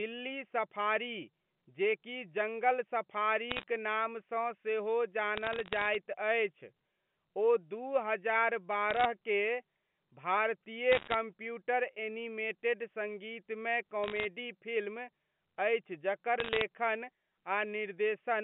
Delhi safari, जे कि जङ्गल सफारीक नामसँ सेहो जानल जाइत अछि, ओ दू हजार बारह के भारतीय कम्प्युटर एनिमेटेड सङ्गीतमय कॉमेडी फिल्म अछि जकर लेखन आ निर्देशन